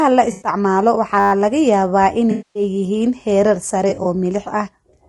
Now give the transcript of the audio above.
la isticmaalo waxaa laga yaabaa inay leeyihiin heerar sare oo milix ah.